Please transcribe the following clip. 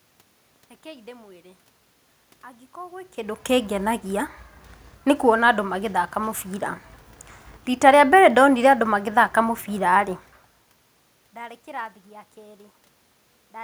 Rekei ndĩmwĩre, angĩkorwo gwĩ kĩndũ kenganagia nĩkũona andũ makĩthaka mũbira, rita rĩa mbere ndonire andũ makĩthaka mũbira rĩ ,ndarĩ kĩrathi gĩa kerĩ ndarĩ